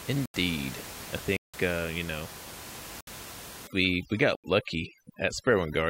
Indeed. I think, uh, you know, we we got lucky at Ghar